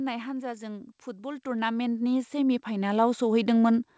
हानजाजों फुटबल टुर्नामेन्टनि सेमि फाइनालाव सौहैदोंमोन